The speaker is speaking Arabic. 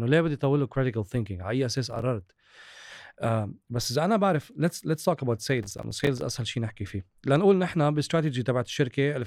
ليه بدي اطور له كريتيكال ثينكينج على اي اساس قررت آه بس اذا انا بعرف ليتس ليتس توك اباوت سيلز لانه سيلز اسهل شيء نحكي فيه لنقول نحن بالاستراتيجي تبعت الشركه